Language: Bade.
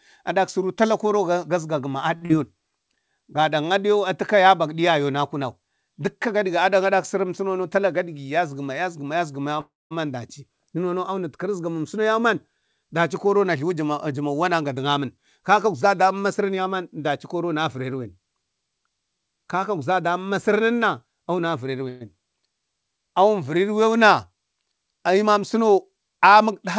adaksirin tala koro gazgagumi adiyau, gadau adiyu atu ka yabak diyayo na kunau dukka gabi adak adaksirinsune tala gadgi azguma azguma yauman daci din eno no awunutki ezgumin, cuno yauman daci koro wuna jlawi jumo ma wunagga du amin kaka ukzau amin serin yauman daci koro wunavire erwen kakak edzadamin maserin na a wuna vurer ruwan awun vuri erwewuna aimasuno amin